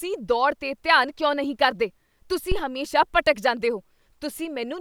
ਦੌੜ 'ਤੇ ਧਿਆਨ ਕਿਉਂ ਨਹੀਂ ਕਰਦੇ ? ਤੁਸੀਂ ਹਮੇਸ਼ਾ ਭਟਕ ਜਾਂਦੇ ਹੋ। ਤੁਸੀਂ ਮੈਨੂੰ